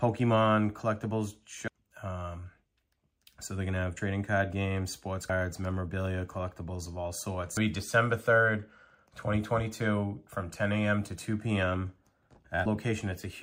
Pokemon collectibles show. Um, so they're going to have trading card games, sports cards, memorabilia, collectibles of all sorts. be December 3rd, 2022 from 10 a.m. to 2 p.m at, location. It's a